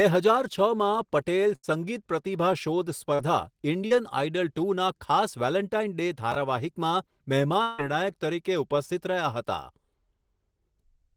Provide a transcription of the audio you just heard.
હજાર છમાં, પટેલ સંગીત પ્રતિભા શોધ સ્પર્ધા ઇન્ડિયન આઇડલ ટૂ ના ખાસ વેલેન્ટાઇન ડે ધારાવાહિકમાં મહેમાન નિર્ણાયક તરીકે ઉપસ્થિત રહ્યા હતા.